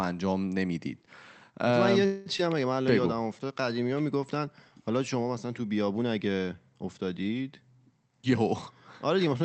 انجام نمیدید من یه چیزی هم اگه من یادم افتاد قدیمی ها میگفتن حالا شما مثلا تو بیابون اگه افتادید یهو آره دیگه مثلا